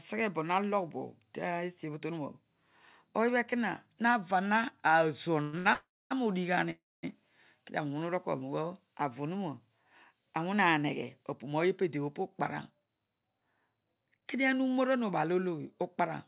useghe bo ha logh bo bho tesrobho to buroa obho oby obho ekona havaha azuana roodighani kedio ami umuu rool kua karo, ughool auonu na aroinagmeghe apu ooy obediobho pukparan kedio ana umara hobaal ologhi ukparam